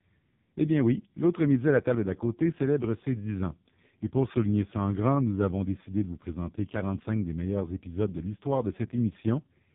Eh bien oui, l'autre midi à la table d'à côté célèbre ses 10 ans. Et pour souligner ça en grand, nous avons décidé de vous présenter 45 des meilleurs épisodes de l'histoire de cette émission